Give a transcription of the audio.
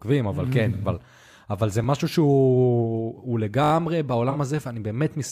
עוקבים, אבל כן, אבל אבל זה משהו שהוא לגמרי בעולם הזה, ואני באמת